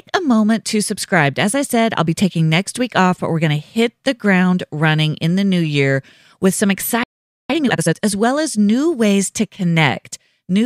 a moment to subscribe. As I said, I'll be taking next week off, but we're going to hit the ground running in the new year with some exciting new episodes, as well as new ways to connect, new